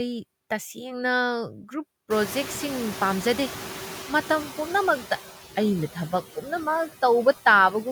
ꯑꯩ ꯇꯁꯦꯡꯅ ꯒ꯭ꯔꯨꯞ ꯄ꯭ꯔꯣꯖꯦꯛꯁꯤꯡ ꯄꯥꯝꯖꯗꯦ, ꯃꯇꯝ ꯄꯨꯝꯅꯃꯛꯇ ꯑꯩꯅ ꯊꯕꯛ ꯄꯨꯝꯅꯃꯛ ꯇꯧꯕ ꯇꯥꯕꯒꯨꯝ